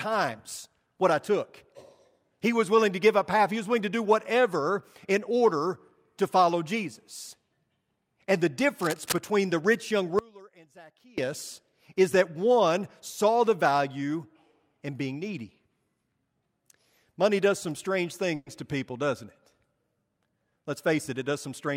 times what I took. He was willing to give up half. He was willing to do whatever in order to follow Jesus. And the difference between the rich young Zacchaeus is that one saw the value in being needy. Money does some strange things to people, doesn't it? Let's face it, it does some strange